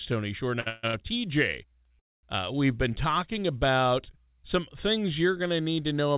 Tony Shore. Now, TJ, uh, we've been talking about some things you're going to need to know